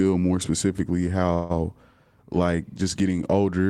more specifically? How like just getting older,